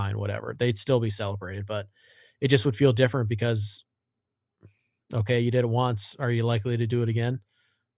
fine whatever, they'd still be celebrated, but it just would feel different because okay, you did it once, are you likely to do it again?